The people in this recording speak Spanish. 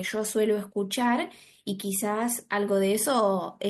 yo suelo escuchar y quizás algo de eso